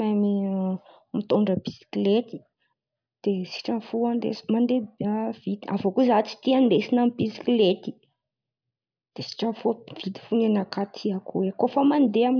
mahay mitondra bisiklety. De sitrany fo andesa mandeha vity. Avô kôa za tsy tia andesin̈y amy bisiklety. De sitrany fo vity fo ny nakà tiako koa fa mandeha amin’ny